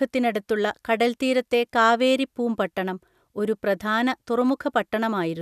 അഴിമുഖത്തിനടുത്തുള്ള കടല്‍ത്തീരത്തെ കാവേരിപ്പൂംപട്ടണം ഒരു പ്രധാന തുറമുഖപട്ടണമായിരുന്നു.